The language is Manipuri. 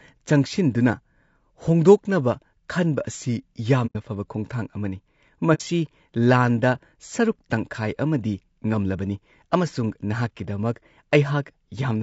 ꯆꯪꯁꯤꯟꯗꯨꯅ ꯍꯣꯡꯗꯣꯛꯅꯕ ꯈꯟꯕ ꯑꯁꯤ ꯌꯥꯝꯅ ꯐꯕ ꯈꯣꯡꯊꯥꯡ ꯑꯃꯅꯤ ꯫ ꯃꯁꯤ ꯂꯥꯟꯗ ꯁꯔꯨꯛ ꯇꯪꯈꯥꯏ ꯑꯃꯗꯤ ꯉꯝꯂꯕꯅꯤ ꯑꯃꯁꯨꯡ ꯅꯍꯥꯛꯀꯤꯗꯃꯛ ꯑꯩꯍꯥꯛ ꯌꯥꯝꯅ